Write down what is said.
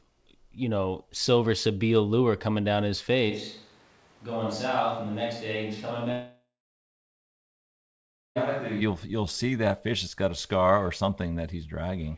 you know, silver Sabil lure coming down his face going south, and the next day he was coming back Periodically, same. you'll you'll see that fish that's got a scar or something that he's dragging.